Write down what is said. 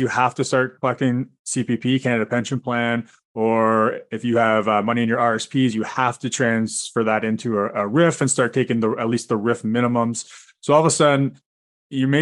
you have to start collecting CPP, Canada Pension Plan, or if you have uh, money in your RSPs, you have to transfer that into a, a RIF and start taking the at least the RIF minimums. So all of a sudden, you maybe